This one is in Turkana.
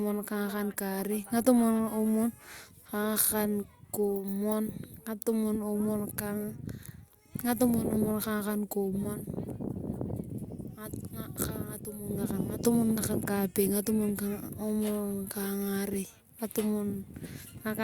emwon kangakarei. Ngatumun emwon kangakan kouni. Ngatumun emwon kangakan komwon. Ngatumun emwon kaapei. Ngatumun emwon kangarei. Ngatumun kan